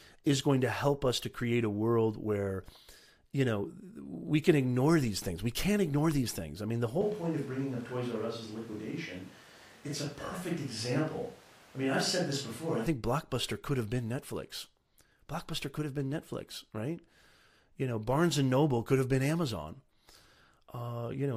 is going to help us to create a world where, you know, we can ignore these things. We can't ignore these things. I mean, the whole point of bringing up Toys R Us is liquidation. It's a perfect example. I mean, I've said this before. I think Blockbuster could have been Netflix. Blockbuster could have been Netflix, right? You know, Barnes and Noble could have been Amazon. Uh, you know,